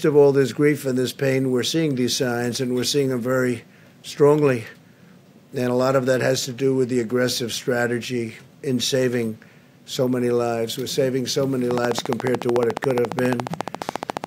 of all this grief and this pain, we're seeing these signs and we're seeing them very strongly. And a lot of that has to do with the aggressive strategy in saving so many lives. We're saving so many lives compared to what it could have been.